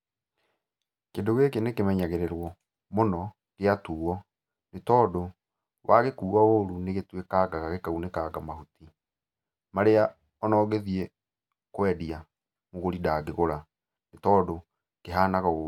Kĩndũ gĩkĩ nĩkĩmenyagĩrĩrwo mũno gĩatuo. Nĩ tondũ wagĩkua ũru nĩgĩtuĩkangaga gĩkaunĩkanga mahuti, marĩa ona ũngĩthiĩ kwendia mũgũri ndangĩgũra, nĩ tondũ kĩhanaga